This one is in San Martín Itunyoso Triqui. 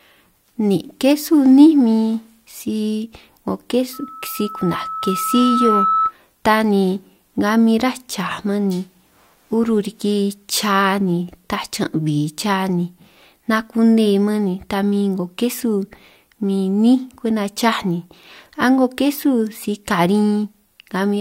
Nin' kesu níinj min si 'ngo kesu si ku'naj kesillo ta ni nga min ráj chaj man ni, uru riki cha ni ta chaan' bi cha ni nakune man ni ta min 'ngo kesu min níinj kwenta chaj, a'ngo kesu si karin nga min